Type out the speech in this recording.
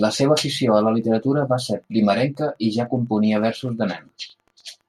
La seva afició a la literatura va ser primerenca i ja componia versos de nen.